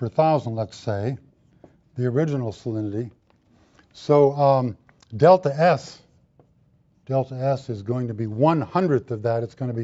thousand, let's say, the original salinity. So um, delta S, delta S is going to be 100th of that. It's going to be